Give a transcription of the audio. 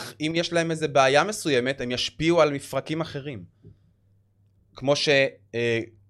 אם יש להם איזה בעיה מסוימת, הם ישפיעו על מפרקים אחרים. כמו שברכיים